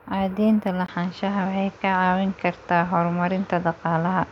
Cadaynta lahaanshaha waxay kaa caawin kartaa horumarinta dhaqaalaha.